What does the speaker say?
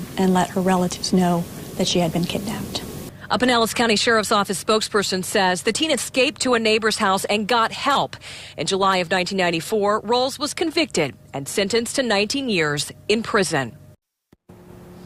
and let her relatives know that she had been kidnapped. A Pinellas County Sheriff's Office spokesperson says the teen escaped to a neighbor's house and got help. In July of 1994, Rowles was convicted and sentenced to 19 years in prison.